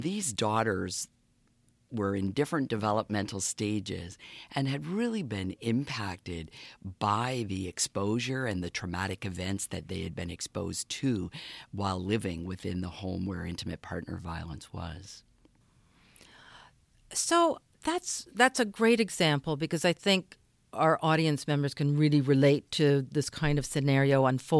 these daughters, were in different developmental stages and had really been impacted by the exposure and the traumatic events that they had been exposed to while living within the home where intimate partner violence was. So that's that's a great example because I think our audience members can really relate to this kind of scenario